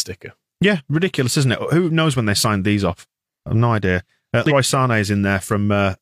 sticker. Yeah, ridiculous, isn't it? Who knows when they signed these off? I've no idea. Uh, Leroy Sane is in there from uh,